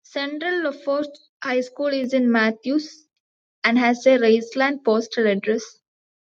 Central Lafourche High School is in Mathews, and has a Raceland postal address.